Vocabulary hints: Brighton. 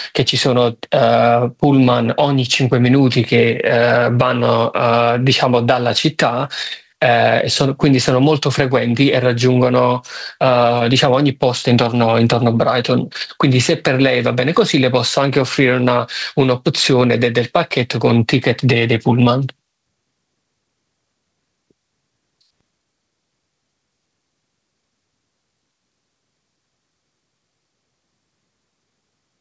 che ci sono eh, pullman ogni 5 minuti che eh, vanno, eh, diciamo, dalla città eh, e sono- quindi sono molto frequenti e raggiungono, eh, diciamo, ogni posto intorno, intorno a Brighton. Quindi se per lei va bene così, le posso anche offrire una- un'opzione de- del pacchetto con ticket de- dei pullman.